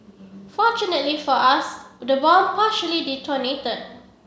fortunately for us the bomb partially detonated